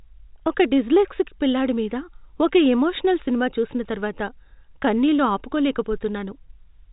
ఒక డిస్లెక్సిక్ పిల్లాడి మీద ఒక ఎమోషనల్ సినిమా చూసిన తర్వాత కన్నీళ్లు ఆపుకోలేకపోతున్నాను.